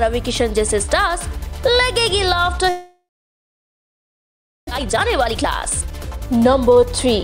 रवि किशन जैसे स्टार्स लगेगी लाफ्टर भुलाई जाने वाली क्लास नंबर थ्री